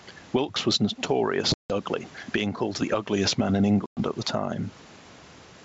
Wilkes was notoriously ugly, being called the ugliest man in England at the time.